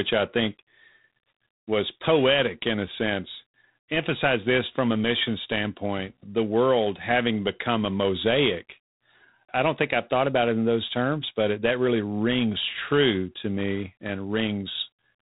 which I think was poetic in a sense. Emphasize this from a mission standpoint the world having become a mosaic. I don't think I've thought about it in those terms, but it, that really rings true to me and rings